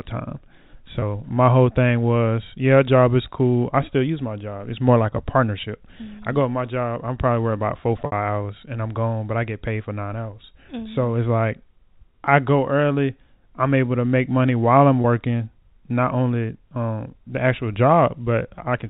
time. So my whole thing was, yeah, job is cool. I still use my job. It's more like a partnership. Mm-hmm. I go to my job. I'm probably worth about four five hours, and I'm gone. But I get paid for nine hours. Mm-hmm. So it's like I go early, I'm able to make money while I'm working. Not only um, the actual job, but I can